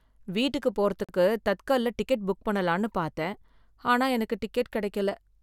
வீட்டுக்கு போறதுக்கு தட்கல்ல டிக்கெட் புக் பண்ணலாம்னு பாத்தேன், ஆனா எனக்கு டிக்கெட் கெடைக்கல.